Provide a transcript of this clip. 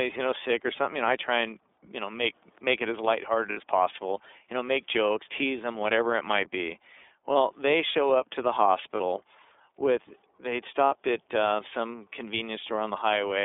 is you know sick or something, you know I try and you know make make it as lighthearted as possible. You know, make jokes, tease them, whatever it might be. Well, they show up to the hospital with they'd stopped at uh, some convenience store on the highway